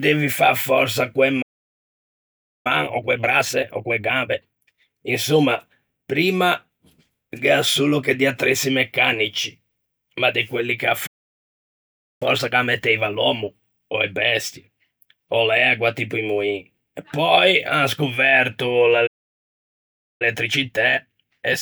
devi fâ fòrsa co-e man ò co-e brasse ò co-e gambe, insomma, primma gh'ea solo che di attressi meccanici, ma de quelli che a fòrsa gh'â metteiva l'òmmo, ò e beste, ò l'ægua tipo i moin, pöi an scoverto l'elettrcitæ e